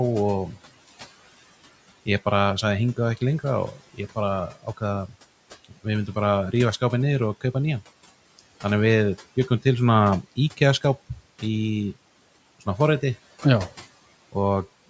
og ég bara sagði hingaðu ekki lengra og ég bara ákvaða við myndum bara að rífa skápið niður og kaupa nýjan þannig við byggum til svona IKEA skáp í svona forræti og